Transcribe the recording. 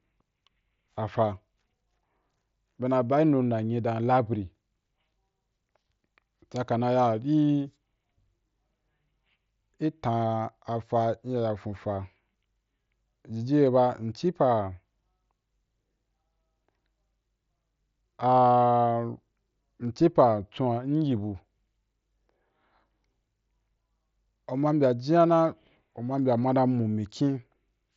fa fa, be na ba’a inu nayim dan libry ntsa ka na ya i, itan afa nyan nya fo fa, jiji ye ba i cin pa icin ba chon’n iyin bu, uma mbya jinyana, uma mbya ima na mbu mikhi